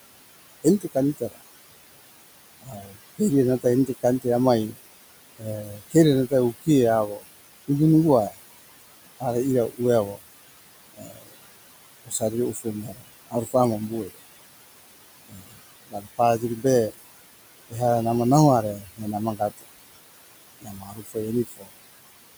anita kanitara awo kerirata anita kanta amoai keredau keawo nongu nongua ara ere uwe awo kosari ufo meara arufa momboene daro pazirimbe eha namo namo are henamangato namo arufre anifo